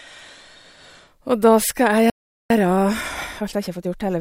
Og da skal jeg gjøre alt jeg ikke fått gjort hele